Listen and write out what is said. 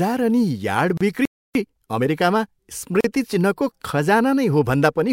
अनि यार्ड बिक्री अमेरिकामा स्मृति चिह्नको खजाना नै हो भन्दा पनि